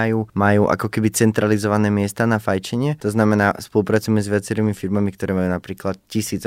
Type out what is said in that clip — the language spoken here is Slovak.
majú, majú ako keby centralizované miesta na fajčenie. To znamená, spolupracujeme s viacerými firmami, ktoré majú napríklad tisíc